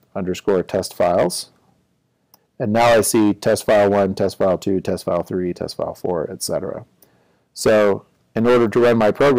underscore test files. And now I see test file 1, test file 2, test file 3, test file 4, etc. So in order to run my program,